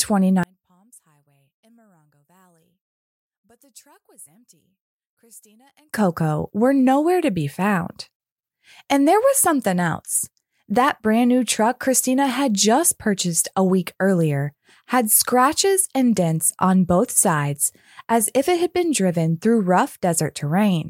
29 Palms Highway in Morongo Valley. But the truck was empty. Christina and Coco were nowhere to be found. And there was something else. That brand new truck Christina had just purchased a week earlier had scratches and dents on both sides as if it had been driven through rough desert terrain.